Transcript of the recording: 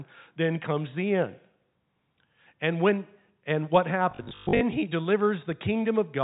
Then comes the end. And when and what happens? When he delivers the kingdom of